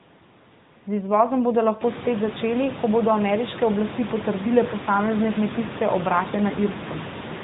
Z izvozom bodo lahko spet začeli, ko bodo ameriške oblasti potrdile posamezne kmetijske obrate na Irskem.